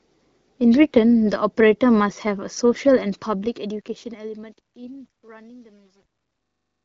in return the operator must have a social and public education element in running the museum